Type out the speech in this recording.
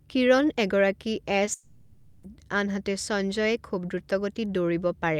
কিৰণ এগৰাকী এ'চ আনহাতে সঞ্জয়ে খুব দ্ৰুতগতিত দৌৰিব পাৰে।